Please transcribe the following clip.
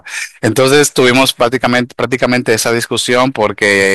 Entonces tuvimos prácticamente, prácticamente esa discusión porque